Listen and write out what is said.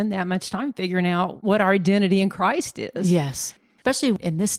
that much time figuring out what our identity in Christ is. Yes. Especially in this